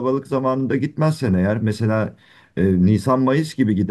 kalabalık zamanında gitmezsen eğer mesela e, Nisan-Mayıs gibi gidersen